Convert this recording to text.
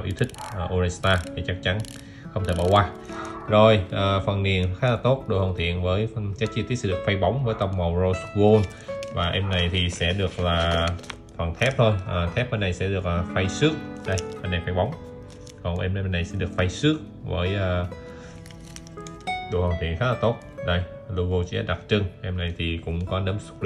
yêu thích uh, à, Orange thì chắc chắn không thể bỏ qua rồi à, phần nền khá là tốt đồ hoàn thiện với phần các chi tiết sẽ được phay bóng với tông màu rose gold và em này thì sẽ được là phần thép thôi à, thép bên này sẽ được uh, phay xước đây bên này phay bóng còn em bên này sẽ được phay xước với uh, đồ hoàn thiện khá là tốt đây logo chữ đặc trưng em này thì cũng có đấm ra